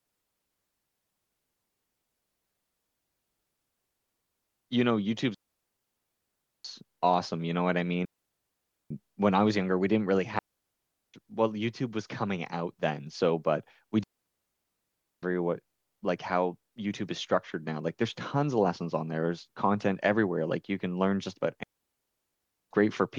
you know, YouTube's is awesome. You know what I mean? when I was younger, we didn't really have Well, YouTube was coming out then, so but we every what like how YouTube is structured now. Like, there's tons of lessons on there. There's content everywhere. Like, you can learn just about great for